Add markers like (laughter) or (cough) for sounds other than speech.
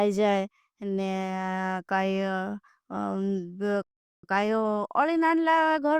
आई जाए (hesitation) ने। काई (hesitation) काई अले नानला घर